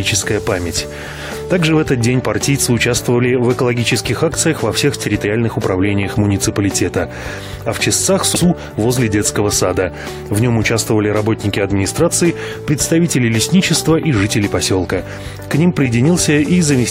«Историческая память». Также в этот день партийцы участвовали в экологических акциях во всех территориальных управлениях муниципалитета. А в часах лесу возле детского сада. В нем участвовали работники администрации, представители лесничества и жители поселка. К ним присоединился и заместитель